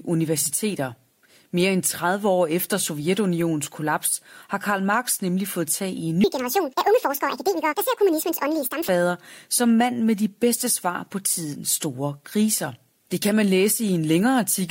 universiteter. Mere end 30 år efter Sovjetunions kollaps har Karl Marx nemlig fået tag i en ny generation af unge forskere og akademikere, der ser kommunismens åndelige stamfader som mand med de bedste svar på tidens store kriser. Det kan man læse i en længere artikel